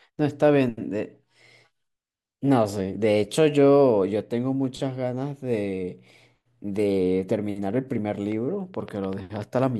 No está bien. de- No sé. De hecho, yo, yo tengo muchas ganas de, de terminar el primer libro porque lo dejé hasta la